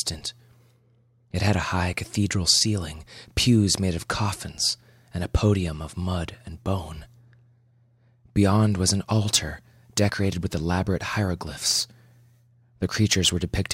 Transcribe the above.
instant. It had a high cathedral ceiling, pews made of coffins, and a podium of mud and bone. Beyond was an altar decorated with elaborate hieroglyphs. The creatures were depicted